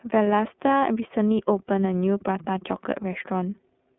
Vlasta recently opened a new Prata Chocolate restaurant